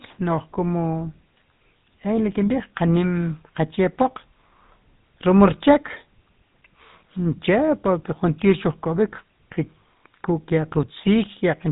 no'j kum ek'li kin bp iij qa nim, qache poq rom rcheek, uche juntiir xuj k 'ob'ik, kuk'ke'q wtziik, kuk' ke'q